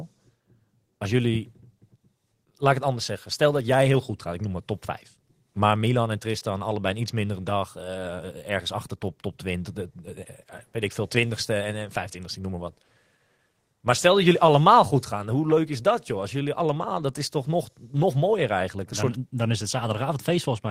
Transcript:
Als jullie, laat ik het anders zeggen, stel dat jij heel goed gaat, ik noem maar top 5. Maar Milan en Tristan allebei een iets mindere dag. Eh, ergens achter top, top 20. Eh, weet ik veel, 20ste en, en 25ste, noem maar wat. Maar stel dat jullie allemaal goed gaan. Hoe leuk is dat, joh? Als jullie allemaal, dat is toch nog, nog mooier eigenlijk. Een dan, soort... dan is het zaterdagavond feest volgens